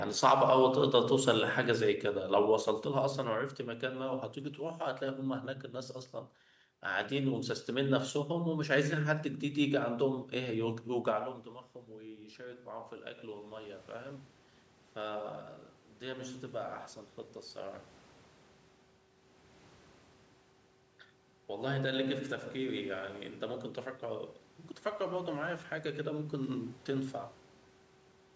صعب أوي تقدر توصل لحاجة زي كده لو وصلت لها أصلا وعرفت مكان ما وهتيجي تروح هتلاقي هم هناك الناس أصلا قاعدين ومسستمين نفسهم ومش عايزين حد جديد يجي عندهم إيه يوج- يوجع لهم دماغهم ويشارك معاهم في الأكل والمية فاهم فدي مش هتبقى أحسن خطة الصراحة والله ده اللي جه في تفكيري يعني أنت ممكن تفكر ممكن تفكر برضه معايا في حاجة كده ممكن تنفع